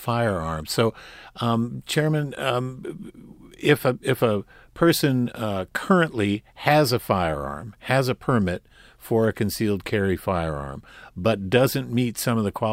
firearms. So, um, Chairman, um, if a, if a person uh, currently has a firearm, has a permit, for a concealed carry firearm, but doesn't meet some of the